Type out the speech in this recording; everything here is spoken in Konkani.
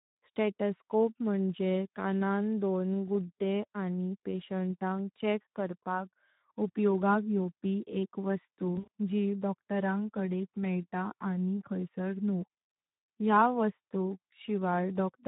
स्टेथोस्कोप मुईजे कानां दोन गुद्दे आनी पेनिटेंटांग चेक करपाक उपयोगाक यवपि एक वस्तु जी डॉक्टोरांग काडेत मेटा आनी खैसर न्हु। या वस्तु शिवाय